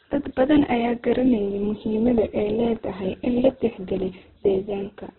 Dad badan ayaan garanayn muhiimadda ay leedahay in la tixgeliyo deegaanka.